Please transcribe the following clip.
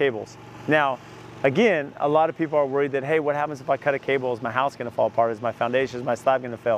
cables. Now, Again, a lot of people are worried that, hey, what happens if I cut a cable? Is my house gonna fall apart? Is my foundation, is my slab gonna fail?